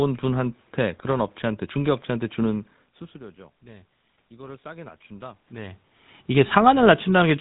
분한테 그런 업체한테 중개 업체한테 주는 수수료죠. 네. 이거를 싸게 낮춘다. 네. 이게 상한을 낮춘다는 게